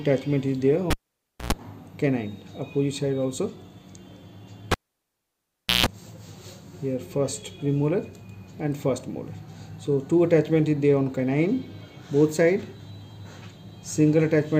attachment is there canine opposite side also here first premolar and first molar so two attachment is there on canine both side single attachment